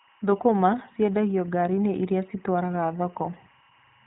Thũkũma ciendagio ngari-inĩ irĩa citwaraga thoko.